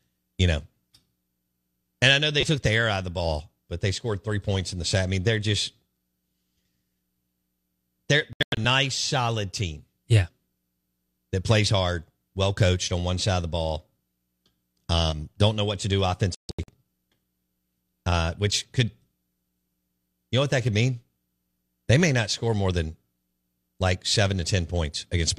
you know, and I know they took the air out of the ball, but they scored three points in the set. I mean, they're just, they're they're a nice, solid team. Yeah, that plays hard, well coached on one side of the ball. Um, don't know what to do offensively, uh, which could, you know, what that could mean? They may not score more than like seven to ten points against